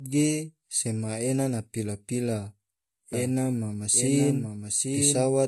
ge sema ena ma pila-pila ena ma mesin, pesawat